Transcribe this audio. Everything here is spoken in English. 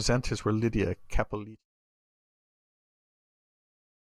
presenters were Lydia Cappolicchio and Harald